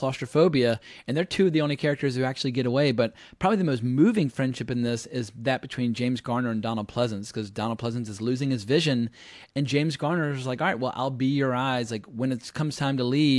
claustrophobia, and they're two of the only characters who actually get away. But probably the most moving friendship in this is that between James Garner and Donald Pleasence, because Donald Pleasence is losing his vision, and James Garner is like, "All right, well, I'll be your eyes." Like when it comes time to leave,